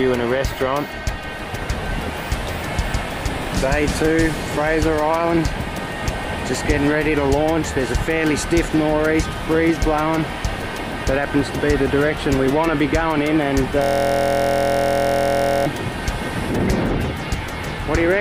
you in a restaurant. Day two, Fraser Island. Just getting ready to launch. There's a fairly stiff nor'east breeze blowing that happens to be the direction we want to be going in and uh, What do you